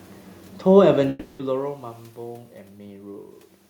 Toh Avenue Lorong Mambong and May Road